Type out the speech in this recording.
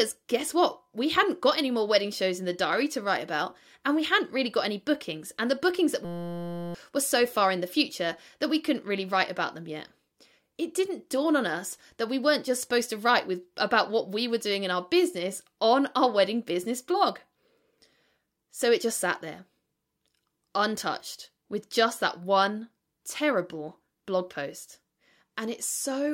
Because guess what? We hadn't got any more wedding shows in the diary to write about, and we hadn't really got any bookings, and the bookings that we were so far in the future that we couldn't really write about them yet. It didn't dawn on us that we weren't just supposed to write with about what we were doing in our business on our wedding business blog. So it just sat there, untouched, with just that one terrible blog post. And it's so